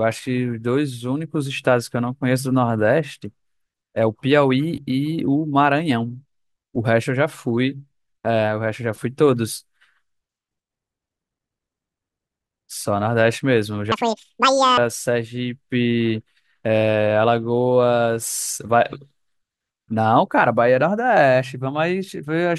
acho que os dois únicos estados que eu não conheço do Nordeste é o Piauí e o Maranhão. O resto eu já fui, é, o resto eu já fui todos. Só Nordeste mesmo. Eu já fui Bahia, Sergipe, eh, Alagoas. Vai... Não, cara, Bahia é Nordeste. Vamos aí ver a